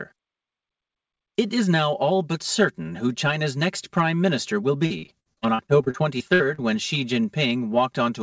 It is now all but certain who China's next prime minister will be. On October 23rd, when Xi Jinping walked onto